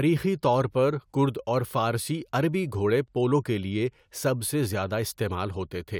تاریخی طور پر کرد اور فارسی عربی گھوڑے پولو کے لیے سب سے زیادہ استعمال ہوتے تھے۔